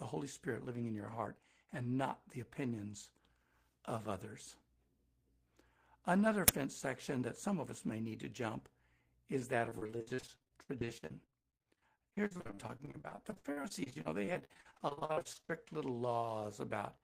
the Holy Spirit living in your heart, and not the opinions of others. Another fence section that some of us may need to jump is that of religious tradition. Here's what I'm talking about. The Pharisees, you know, they had a lot of strict little laws about